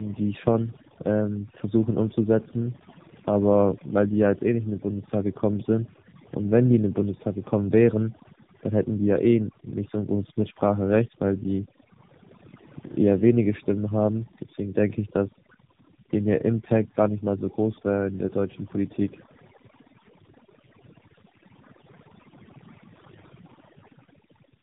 die schon ähm, versuchen umzusetzen, aber weil die ja jetzt eh nicht in den Bundestag gekommen sind und wenn die in den Bundestag gekommen wären, dann hätten die ja eh nicht so ein großes Mitspracherecht, weil die eher wenige Stimmen haben. Deswegen denke ich, dass den ihr Impact gar nicht mal so groß wäre in der deutschen Politik.